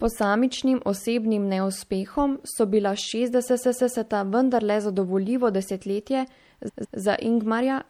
posamičnim osebnim neuspehom so bila šestdeseta vendarle zadovoljivo desetletje za Ingmarja